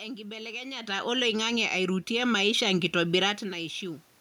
enkibelekenyata oloingange airutie maisha nkitobirat naishiu.